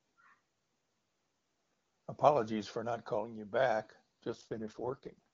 Apologies for not calling you back. Just finished working.